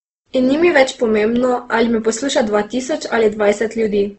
In ni mi več pomembno, ali me posluša dva tisoč ali dvajset ljudi.